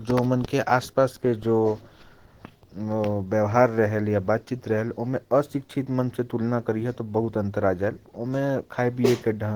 तू अशिक्षित मन से तुलना करिहा तो, बहुत अंतर देखे बर मिलही। शिक्षित मन के बात,